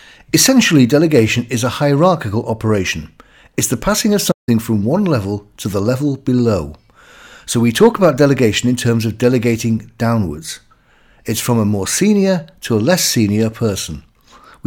Essentially, delegation is a hierarchical operation. It's the passing of something from one level to the level below. So, we talk about delegation in terms of delegating downwards. It's from a more senior to a less senior person.